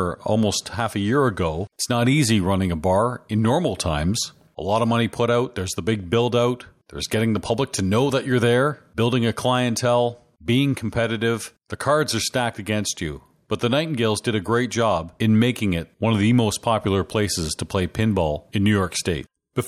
almost half a year ago. It's not easy running a bar in normal times. A lot of money put out, there's the big build out, there's getting the public to know that you're there, building a clientele, being competitive. The cards are stacked against you. But the Nightingales did a great job in making it one of the most popular places to play pinball in New York State.